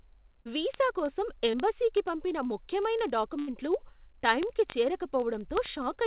Visa కోసం ఎంబసీకి పంపిన ముఖ్యమైన డాక్యుమెంట్లు టైంకి చేరకపోవడంతో షాకయ్యాను.